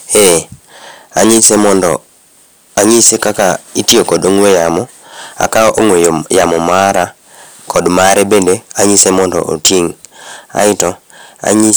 Eh anyise mondo anyise kaka itiyo kod ong'ue yamo akawo ong'ue yamo mara kod mare bende anyise mondo oting' aeto anyise